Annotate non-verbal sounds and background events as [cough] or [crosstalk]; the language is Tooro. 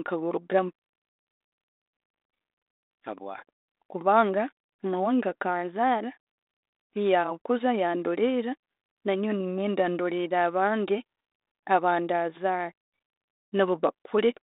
nkaburugamu [noise] kubanga mama wange akanzara, yankuza yandorela nanyowe nenyenda ndorele abange abandazara nabo bakure